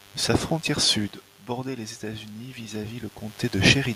Sa frontière sud border les États-Unis vis-à-vis le comté de Sheridan